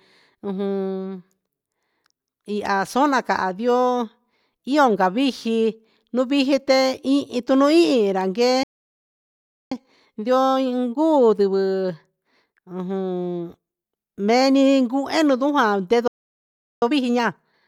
ujun iha zona caha ndioo io ca viji un viji tee in in tu nuhi ra guee ndioo guu sivɨ ujun nee ni un cuu ene juu jaa ndendo viji jia na